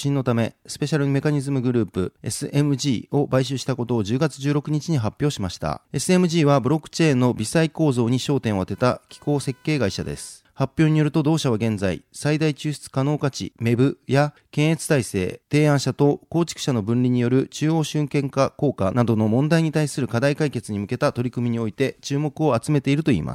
進のため、スペシャルメカニズムグループ SMG を買収したことを10月16日に発表しました。SMG はブロックチェーンの微細構造に焦点を当てた機構設計会社です。発表によると同社は現在、最大抽出可能価値 m e b や検閲体制、提案者と構築者の分離による中央瞬間化効果などの問題に対する課題解決に向けた取り組みにおいて注目を集めているといいま